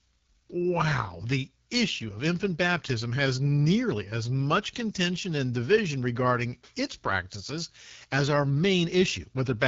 Wow, the issue of infant baptism has nearly as much contention and division regarding its practices as our main issue whether